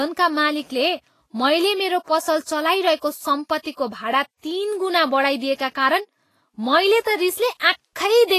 मालिकले मैले मेरो पसल चलाइरहेको सम्पत्तिको भाडा तिनगुना बढाइदिएका कारण मैले त रिसले आँखै